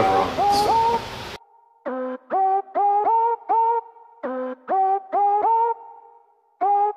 on it. So.